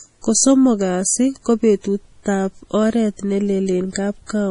Kosomok kasi kobetutab orent nelel eng kapkagaon